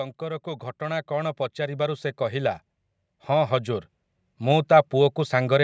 ଶଙ୍କରକୁ ଘଟଣା କ'ଣ ପଚାରିବାରୁ ସେ କହିଲା, ହଁ ହଜୁର, ମୁଁ ତା ପୁଅକୁ ସାଙ୍ଗରେ